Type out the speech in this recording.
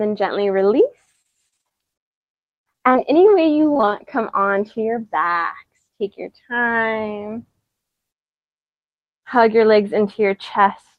then gently release. And any way you want, come onto your back. Take your time. Hug your legs into your chest,